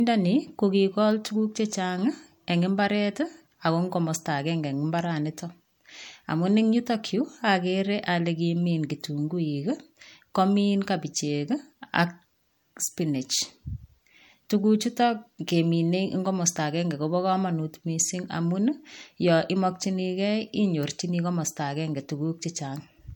Temindoni, ko kigol tuguk chechang eng imbaret, ako komasta agenge en mbaranitok. Amun en yutokyu, agere ale kimin kitunguik, komin kabichek, ak spinech. Tuguk chutok kemine eng komasta agenge kobo kamanut mising amun yoimakchinikei, inyorchini komasto agenge, tuguk chechang